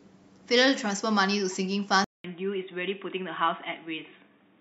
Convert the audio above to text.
failure to transfer money to sinking funds when due is really putting the house at risk